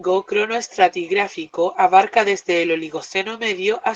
cronoestratigráfico abarca desde el Oligoceno medio hasta